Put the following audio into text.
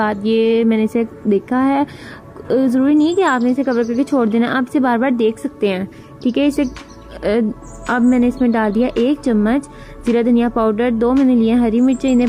बाद ये मैंने इसे देखा है ज़रूरी नहीं है कि आपने इसे कवर करके छोड़ देना आप इसे बार बार देख सकते हैं ठीक है इसे अब मैंने इसमें डाल दिया एक चम्मच जीरा धनिया पाउडर दो मैंने लिए हरी मिर्चें इन्हें